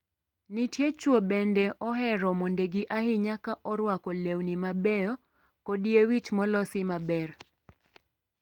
Nitie chwo bende ohero mondegi ahinya ka orwako lewni mabeyo kod yie wich molosi maber.